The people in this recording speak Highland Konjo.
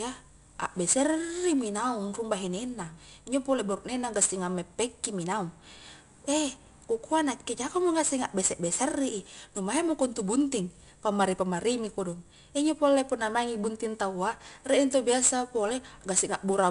akbeserri mi naung rung bahinenna injo pole burukneng na, gassing ammeppe ki mi naung, ku kua nakke jako mo gassing akbese-beserrei i, nu maing mako intu bunting, pammari-pammari mi kodong, injo pole punna maingi bunting taua riek intu biasa pole, gassing